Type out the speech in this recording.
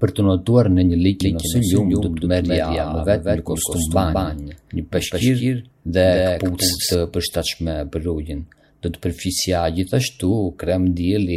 Për të notuar në një liqen ose lum, do të merrja me vete një kostum banje, një peshqir dhe këpucë të përshtatshme për ujin. Do të përfshija gjithashtu krem dielli